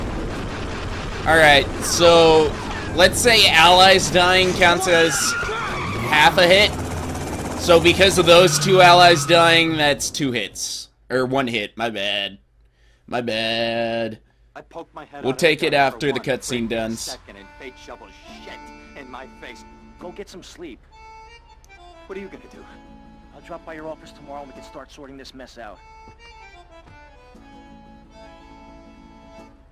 Alright, so let's say allies dying counts as half a hit. So because of those two allies dying, that's two hits. Or one hit, my bad. My bad. we'll take it after the cutscene done. Go get some sleep. What are you gonna do? I'll drop by your office tomorrow and we can start sorting this mess out.